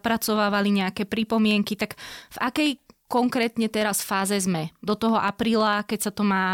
zapracovávali nejaké pripomienky. Tak v akej konkrétne teraz fáze sme? Do toho apríla, keď sa to má